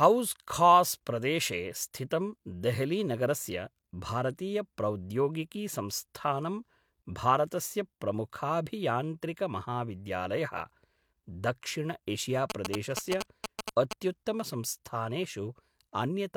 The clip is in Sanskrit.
हौज़् खास् प्रदेशे स्थितं देहलीनगरस्य भारतीयप्रौद्योगिकीसंस्थानं भारतस्य प्रमुखाभियान्त्रिकमहाविद्यालयः, दक्षिण एशियाप्रदेशस्य अत्युत्तमसंस्थानेषु अन्यतमम्